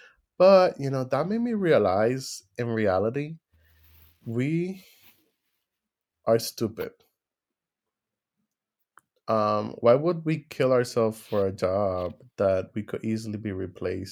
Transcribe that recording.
But, you know, that made me realize in reality, we are stupid. Um, why would we kill ourselves for a job that we could easily be replaced